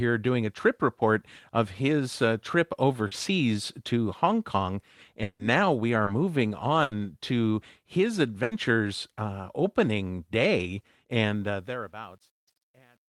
here doing a trip report of his uh, trip overseas to Hong Kong, and now we are moving on to his adventures uh, opening day and uh, thereabouts at uh,